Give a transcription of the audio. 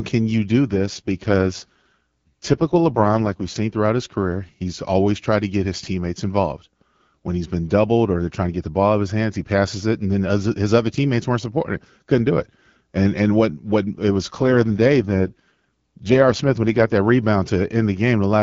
can you do this? Because typical LeBron, like we've seen throughout his career, he's always tried to get his teammates involved. When he's been doubled or they're trying to get the ball out of his hands, he passes it, and then his other teammates weren't supporting it, couldn't do it. And and what what it was clear in the day that J.R. Smith, when he got that rebound to end the game, to last